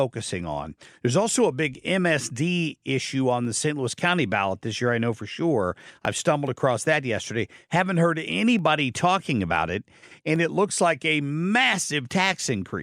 focusing on. There's also a big MSD issue on the St. Louis County ballot this year. I know for sure. I've stumbled across that yesterday. Haven't heard anybody talking about it, and it looks like a massive tax increase.